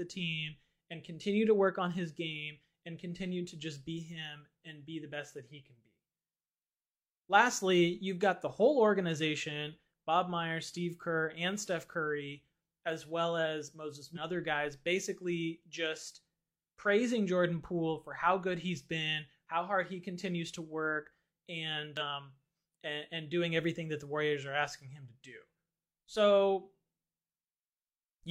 team and continue to work on his game and continue to just be him and be the best that he can be. Lastly, you've got the whole organization Bob Meyer, Steve Kerr, and Steph Curry, as well as Moses other guys, basically just praising Jordan Poole for how good he's been, how hard he continues to work, and um, and, and doing everything that the Warriors are asking him to do. So